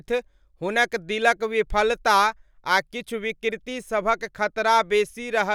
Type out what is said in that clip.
हुनक दिलक विफलता आ किछु विकृतिसभक खतरा बेसी